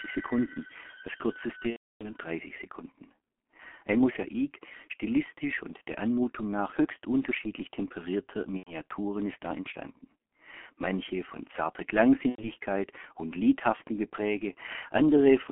Sekunden, das kürzeste 39 Sekunden. Ein Mosaik stilistisch und der Anmutung nach höchst unterschiedlich temperierter Miniaturen ist da entstanden. Manche von zarter Klangsinnlichkeit und liedhaftem Gepräge, andere von